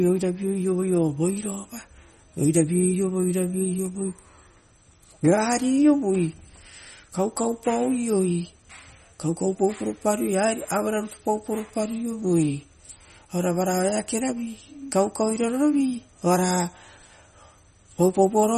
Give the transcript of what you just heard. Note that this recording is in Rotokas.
oira viouio voi ovoirova oira vioiovo, vioiovoi gariovoi kaukau parei. Kaukau ppaupau paio aueranitu puraiovoi ora varao eakeravi kaukau iro rovi oara pau